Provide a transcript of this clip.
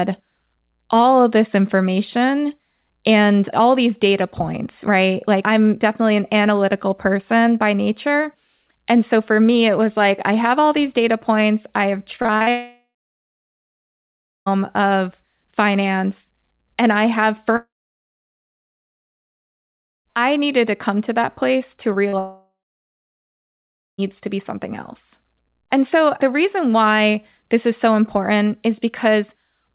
all of this information and all these data points, right? Like I'm definitely an analytical person by nature. And so for me, it was like, I have all these data points. I have tried realm of finance. And I have firmly I needed to come to that place to realize, needs to be something else. And so the reason why this is so important is because